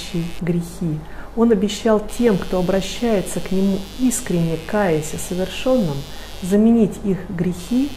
грехи. Он обещал тем, кто обращается к Нему искренне каясь о совершенном, заменить их грехи